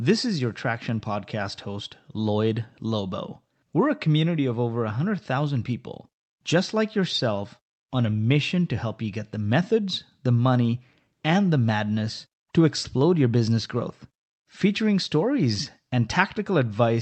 This is your Traction Podcast host, Lloyd Lobo. We're a community of over 100,000 people, just like yourself, on a mission to help you get the methods, the money, and the madness to explode your business growth, featuring stories and tactical advice